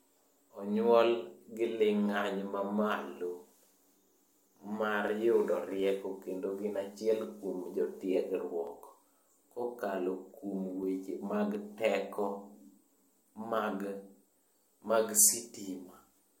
onyuol gi ling'any mamalo mar yudo rieko kendo gin achiel kuom jotiegruok kokalo kuom weche mag teko mag mag sitima.